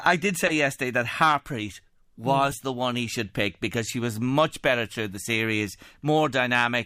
I did say yesterday that Harpreet was the one he should pick because she was much better through the series, more dynamic,